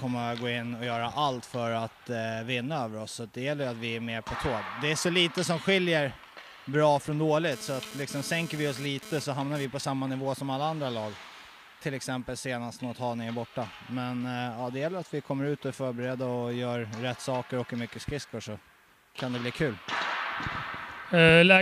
kommer att gå in och göra allt för att uh, vinna över oss. Så det gäller att vi är mer på tå. Det är så lite som skiljer bra från dåligt så att liksom sänker vi oss lite så hamnar vi på samma nivå som alla andra lag. Till exempel senast mot Haninge borta. Men uh, ja, det gäller att vi kommer ut och är förberedda och gör rätt saker och åker mycket skridskor så kan det bli kul. Eh, läget